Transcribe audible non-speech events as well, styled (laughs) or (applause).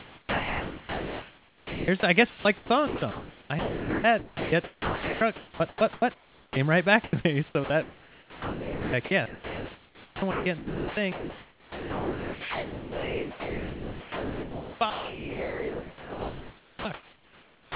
but i haven't said it in years i guess it's like the thong song i hadn't heard that but yet dumps like a truck what what what came right back to me (laughs) so that that one came right back yeah because I don't want to get into this thing because now women have to shave their legs. They gotta like get rid of all this body hair. You're like, oh, that sucks. So